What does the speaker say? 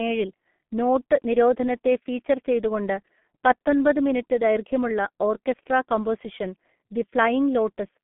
not നിരോധനത്തെ feature ചെയ്തുകൊണ്ട് പത്തൊന്‍പത് മിനിറ്റ് ദൈർഘ്യമുള്ള orchestra composition the flying lotus